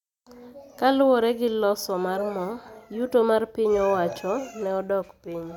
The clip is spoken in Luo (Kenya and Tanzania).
Kaluwore gi loso mar mo, yuto mar piny owacho ne odok piny